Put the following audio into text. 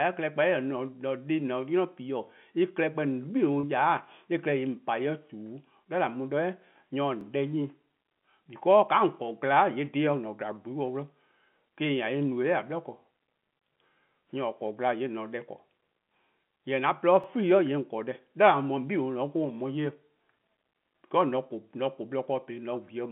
klehkpeh :an dih :an-a' 'nynor pi-a, en klehkpeh :on 'bei' :ya-' 'de-' en klehkpeh :yee' :on :pa-dih 'de :chuu: 'di. :dha :an mu-a 'de 'zorn nyor se-' :on deh 'nyi-'. Because :ka :on korn-a gla :yee' :dhe 'o :on 'bli :gla :gluun: dih. Eh-: korn dhih :a-a' no-eh 'nor :a 'ble. Nyor :or :korn-a gla :yee' :on se deh :korn, jorwor: :mor an :porluh free-dih :yee' :on :korn deh, 'de :dha :an mu-a :on 'bei' :on :ne-a 'de mo-: :an mu :on 'ye-'. Because :on :se-' :koo-borlor' ken ne po 'i :on se :giele'